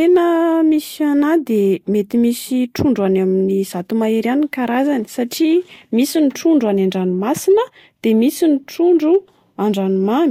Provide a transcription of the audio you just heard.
firenena misy anah de mety misy trondro any amin'ny zato mahery any ny karazany. Satria misy ny trondro any andranomasina, de misy ny trondro andranomamy